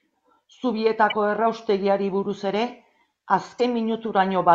Zubietako erraustegiari buruz ere, azken minuturaino